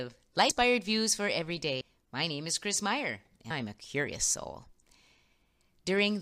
life inspired views for every day. My name is Chris Meyer, and I'm a curious soul. During